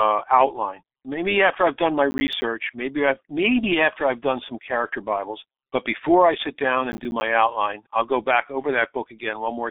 uh, outline maybe after I've done my research, maybe I've, maybe after I've done some character Bibles, but before I sit down and do my outline, I'll go back over that book again one more